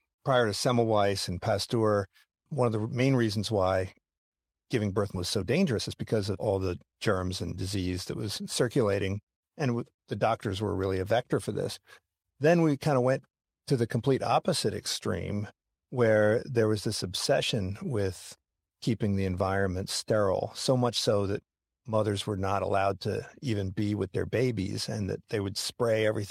prior to Semmelweis and Pasteur, one of the main reasons why giving birth in was so dangerous is because of all the germs and disease that was circulating. And the doctors were really a vector for this. Then we kind of went to the complete opposite extreme where there was this obsession with keeping the environment sterile, so much so that mothers were not allowed to even be with their babies and that they would spray everything